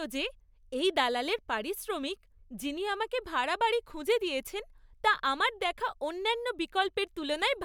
যে এই দালালের পারিশ্রমিক, যিনি আমাকে ভাড়া বাড়ি খুঁজে দিয়েছেন, তা আমার দেখা অন্যান্য বিকল্পের তুলনায়